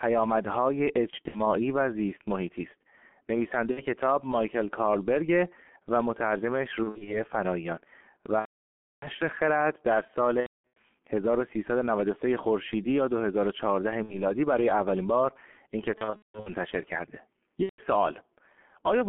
پیامدهای اجتماعی و زیست محیطی است نویسنده کتاب مایکل کارلبرگ و مترجمش روحیه فناییان و نشر خرد در سال 1393 خورشیدی یا 2014 میلادی برای اولین بار این کتاب رو منتشر کرده. یک سال آیا